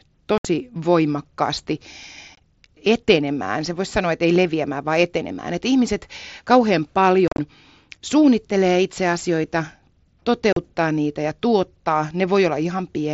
tosi voimakkaasti etenemään. Se voisi sanoa, että ei leviämään, vaan etenemään. Että ihmiset kauhean paljon suunnittelee itse asioita, toteuttaa niitä ja tuottaa. Ne voi olla ihan